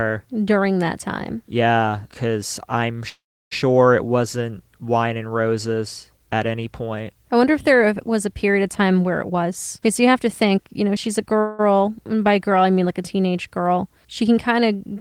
her during that time. Yeah, because I'm sure it wasn't wine and roses at any point. I wonder if there was a period of time where it was. Because you have to think, you know, she's a girl, and by girl, I mean like a teenage girl. She can kind of